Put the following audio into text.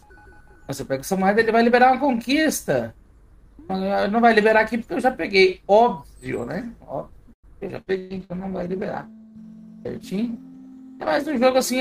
Você pega essa moeda, ele vai liberar uma conquista. não vai liberar aqui porque eu já peguei. Óbvio, né? Óbvio, eu já peguei, então não vai liberar. Certinho. É, mas no jogo, assim,